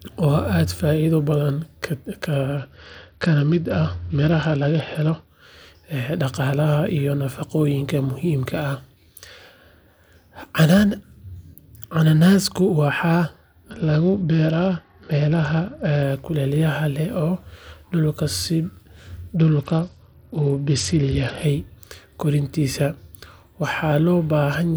oo aad faidho badan kala miid ah miraha laga helo nafaqoyinka ah, cananasku waxaa lagu beera melaha kulelaha,